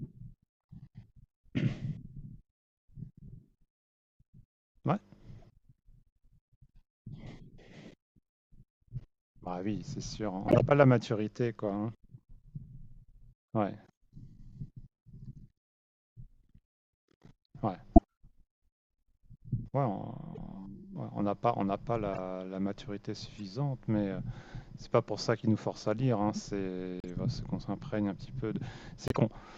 ouais. Bah oui, c'est sûr. hein. On n'a pas la maturité, quoi. hein. Ouais, ouais. Ouais, on ouais, on n'a pas, on n'a pas la, la maturité suffisante, mais euh, c'est pas pour ça qu'ils nous forcent à lire. hein, c'est voilà, c'est qu'on s'imprègne un petit peu de, c'est qu'on,